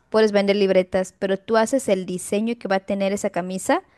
puedes vender libretas, pero tú haces el diseño que va a tener esa camisa